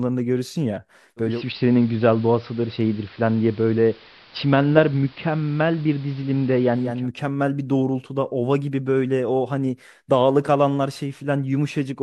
görürsün ya böyle o İsviçre'nin güzel doğasıdır şeyidir falan diye böyle çimenler mükemmel bir dizilimde yani mükemmel bir doğrultuda ova gibi böyle o hani dağlık alanlar şey falan yumuşacık